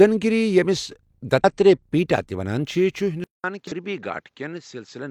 گِری ییٚمِس دتاترے پِیٹا تہِ ونان چھِ، چھُ ہندوستان مغربی گھاٹھٕ کٮ۪ن سلسلن